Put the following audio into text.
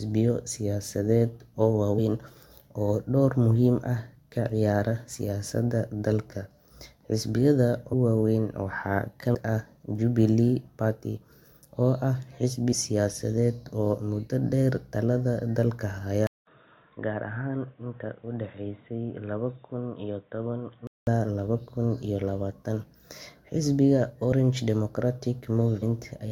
xisbiyo siyaasadeed oo waaweyn oo door muhiim ah ka ciyaara siyaasadda dalka. Xisbiyada waaweyn waxaa kamid ah Jubilee Party, oo ah xisbi siyaasadeed oo muddo dheer talada dalka haya, gaar ahaan intii u dhexeysay laba kun iyo toban ilaa laba kun iyo labaatan. Xisbiga Orange Democratic Movement (ODM)